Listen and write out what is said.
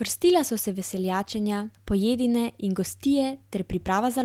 Vrstila so se veseljačenja, pojedine in gostije ter priprava